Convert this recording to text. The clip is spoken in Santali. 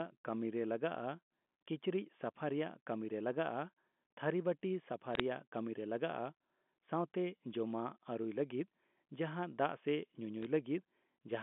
ᱠᱟᱹᱢᱤᱨᱮ ᱞᱟᱜᱟᱜᱼᱟ ᱾ᱠᱤᱪᱨᱤᱡ ᱥᱟᱯᱷᱟ ᱨᱮᱭᱟᱜ ᱠᱟᱹᱢᱤᱨᱮ ᱞᱟᱜᱟᱜᱼᱟ, ᱛᱷᱟᱹᱨᱤ ᱵᱟᱹᱴᱤ ᱥᱟᱯᱷᱟ ᱨᱮᱭᱟᱜ ᱠᱟᱹᱢᱤᱨᱮ ᱞᱟᱜᱟᱜᱼᱟ ᱥᱟᱣᱛᱮ ᱡᱚᱢᱟᱜ ᱟᱨᱩᱭ ᱞᱟᱹᱜᱤᱫ ᱡᱟᱦᱟᱸ ᱫᱟᱜ ᱥᱮ ᱧᱩᱧᱩᱭ ᱞᱟᱹᱜᱤᱫ